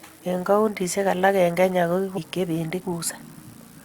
eng' kauntisiek alak eng' Kenya ko kiwolu biik che bendi kusaa